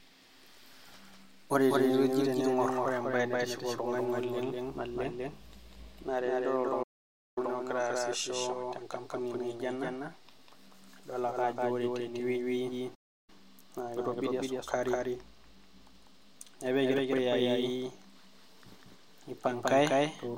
Ore teeene wueji teniing'or naa ore embaye naitiship oltung'ani oleng' naleng', naa tenidol oltung'ani ogira asisho tenkampuni naijo eena, idol ake ajo ore tene wueji naa keitobiri esukari, nepiki irpuyai, neipankae